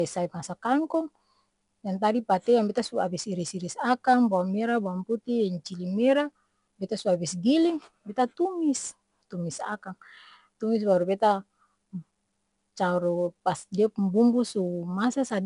selesai masa kangkong, yang tadi pate yang beta su abis iris-iris akang, bawang mera, bawang puti deng cili mera, beta su abis giling, beta tumis, tumis akang, tumis baru beta, taru pas dia pung bumbu su masa